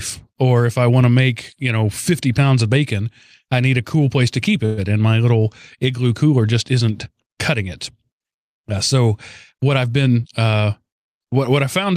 beef or if I want to make, you know, 50 pounds of bacon, I need a cool place to keep And my little igloo cooler just isn't cutting it. Uh, so what I've been uh, what what I found